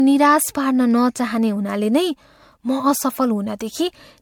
निराश पार्न नचाहने हुनाले नै म असफल हुनदेखि